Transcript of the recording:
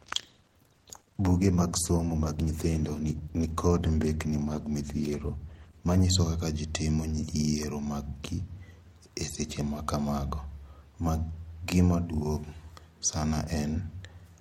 Buge mag somo mag nyithindo nikod mbekni mag midhiero manyiso kaka ji timo yiero mag gi e seche makamago. Ma gima duong sana e